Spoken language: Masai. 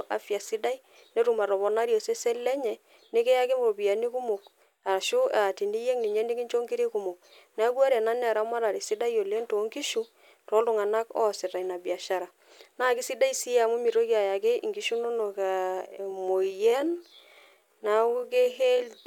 afya sidai netum atoponari osesen lenye nikiyaki iropiyiani kumok arashu teniyieng ninye nikincho nkirik kumok neku ore ena naa eramatare sidai oleng tonkishu toltung'anak oosita ina biashara naa kisidai sii amu mitoki ayaki inkishu inonok uh emoyian naku ke healthy